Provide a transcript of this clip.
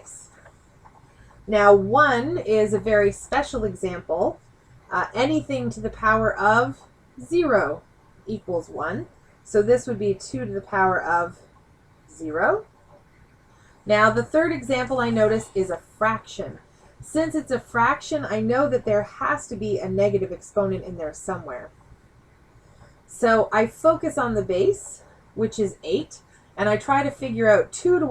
Now 1 is a very special example. Uh, anything to the power of 0 equals 1. So this would be 2 to the power of 0. Now the third example I notice is a fraction. Since it's a fraction, I know that there has to be a negative exponent in there somewhere. So I focus on the base, which is 8, and I try to figure out 2 to